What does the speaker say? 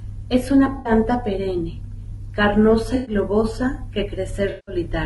Es una planta perenne carnosa globosa que crecer solitaria.